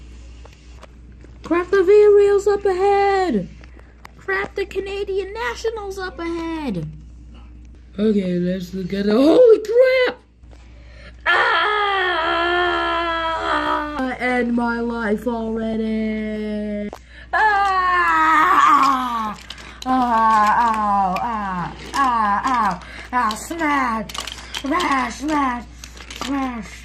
Crap the VIA Rail's up ahead! Crap the Canadian Nationals up ahead! Okay, let's look at the- Holy crap! Ah! End my life already! Ah! Ah! Ah! Ah! Ah! Ow! Ah, ah! Smash! Smash! Smash! Smash!